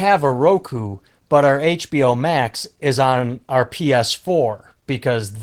have a Roku, but our HBO Max is on our PS4 because